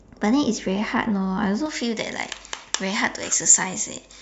but then it's very hard lor I also feel like it's very hard to exercise leh